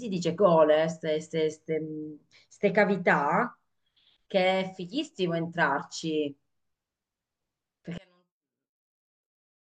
si dice, gole, ste, ste- ste- mh, ste cavità, che è fighissimo entrarci, perché non,